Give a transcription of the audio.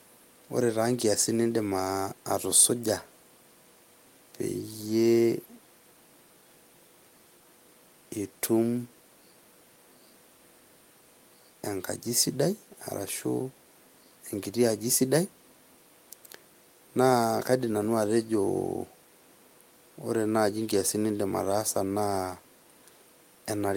Ore taa nkiasin niindim atusuja peyie itum enkaji sidai arashu enkiti aji sidai naa kaidim nanu atejo ore naji nkiasin niindim ataasa naa enarikino